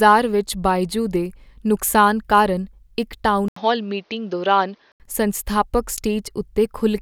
ਬਾਜ਼ਾਰ ਵਿੱਚ ਬਾਇਜੂ ਦੇ ਨੁਕਸਾਨ ਕਾਰਨ ਇੱਕ ਟਾਊਨਹਾਲ ਮੀਟਿੰਗ ਦੌਰਾਨ ਸੰਸਥਾਪਕ ਸਟੇਜ ਉੱਤੇ ਖੁੱਲ੍ਹ